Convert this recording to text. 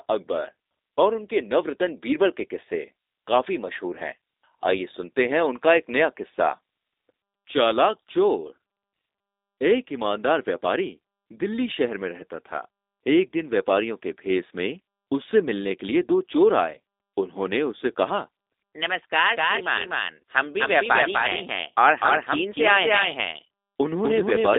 अकबर और उनके नवरतन बीरबल के किस्से काफी मशहूर हैं आइए सुनते हैं उनका एक नया किस्सा चालाक चोर एक ईमानदार व्यापारी दिल्ली शहर में रहता था एक दिन व्यापारियों के भेस में उससे मिलने के लिए दो चोर आए उन्होंने उससे कहा नमस्कार श्रीमान हम भी व्यापारी हैं और हम चीन से आए हैं उन्होंने व्यापारी